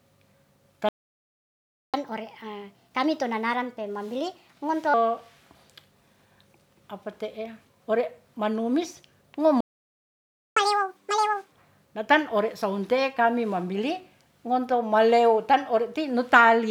tan ore kami to nanaran pe mambili ngonto apa te'e, ore manumis ngo malewow, malewow natan ore sawun te'e kami mambili ngonto malewo tan ore ti'i nu talie,